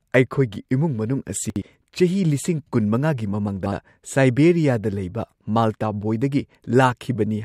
ꯑꯩꯈꯣꯏꯒꯤ ꯏꯃꯨꯡ-ꯃꯅꯨꯡ ꯑꯁꯤ ꯆꯍꯤ ꯲꯵꯰꯰꯰ꯒꯤ ꯃꯃꯥꯡꯗ ꯁꯥꯏꯕꯦꯔꯤꯌꯥꯗ ꯂꯩꯕ ꯃꯥꯜꯇꯥ ꯕꯣꯏꯗꯒꯤ ꯂꯥꯛꯈꯤꯕꯅꯤ